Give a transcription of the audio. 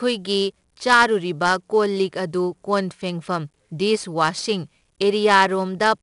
ꯑꯩꯈꯣꯏꯒꯤ ꯆꯥꯔꯨꯔꯤꯕ ꯀꯣꯜ ꯂꯤꯛ ꯑꯗꯨ ꯀꯣꯟ ꯐꯦꯡꯐꯝ ꯗꯤꯁ ꯋꯥꯁꯤꯡ ꯑꯦꯔꯤꯌꯥꯔꯣꯝꯗ